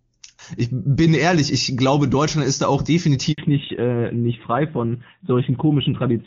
ich bin ehrlich, ich glaube, Deutschland ist da auch definitiv nicht, äh, nicht frei von solchen komischen